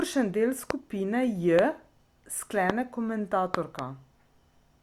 dobršen del skupine J, sklene komentatorka.